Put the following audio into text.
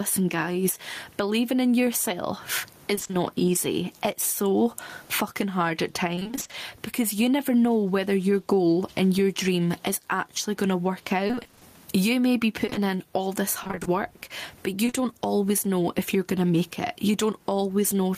listen, guys, believing in yourself is not easy. It's so fucking hard at times because you never know whether your goal and your dream is actually going to work out. You may be putting in all this hard work, but you don't always know if you're going to make it. You don't always know if